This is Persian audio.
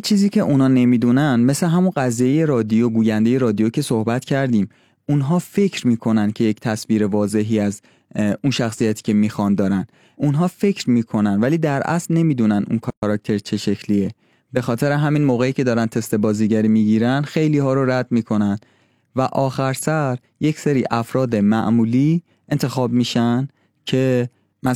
چیزی که اونا نمیدونن مثل همون قضیه رادیو گوینده رادیو که صحبت کردیم اونها فکر میکنن که یک تصویر واضحی از اون شخصیتی که میخوان دارن اونها فکر میکنن ولی در اصل نمیدونن اون کاراکتر چه شکلیه به خاطر همین موقعی که دارن تست بازیگری میگیرن خیلی ها رو رد میکنن و آخر سر یک سری افراد معمولی انتخاب میشن که